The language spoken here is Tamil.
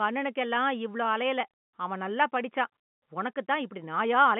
அண்ணனுக்கு எல்லாம் இவ்ளோ அலையல, அவன் நல்லா படிச்சான். உனக்குத் தான் இப்படி நாயா